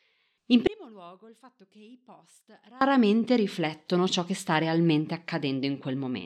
In primo luogo il fatto che i post raramente riflettono ciò che sta realmente accadendo in quel